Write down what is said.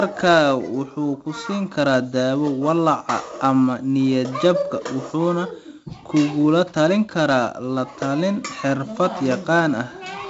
Dhakhtarkaagu wuxuu ku siin karaa dawo walaaca ama niyad-jabka wuxuuna kugula talin karaa la-talin xirfad-yaqaan ah.